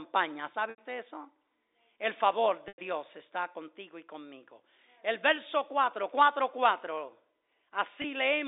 acompaña. ¿Sabe usted eso? El favor de Dios está contigo y conmigo. El verso 4, 4, 4. Así leemos